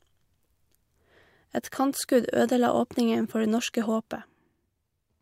Et kantskudd ødela åpningen for det norske håpet.